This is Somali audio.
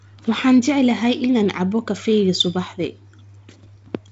Waxaan jeclahay in aan cabbo kafeega subaxdii.